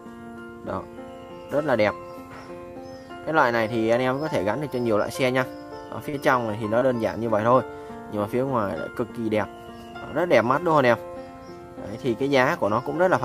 đó rất là đẹp cái loại này thì anh em có thể gắn được cho nhiều loại xe nha ở phía trong này thì nó đơn giản như vậy thôi nhưng mà phía ngoài lại cực kỳ đẹp rất đẹp mắt đúng không anh em Đấy, thì cái giá của nó cũng rất là